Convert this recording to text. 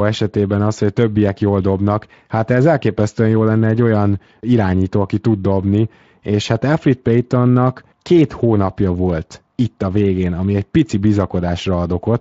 esetében az, hogy a többiek jól dobnak. Hát ez elképesztően jó lenne egy olyan irányító, aki tud dobni, és hát Alfred Paytonnak két hónapja volt itt a végén, ami egy pici bizakodásra ad okot,